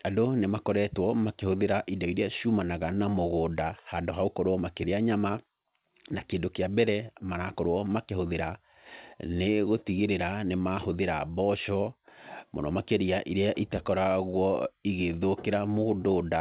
andũ nĩ makoretwo makĩhũthĩra indo iria ciumanaga na mũgũnda, handũ ha gũkorwo makĩrĩa nyama, na kĩndũ kĩa mbere, marakorwo makĩhũthĩra, nĩ gũtigĩrĩra nĩ mahũthĩra mboco, mũno makĩria iria itakoragwo igĩthũkĩra mũndũ nda,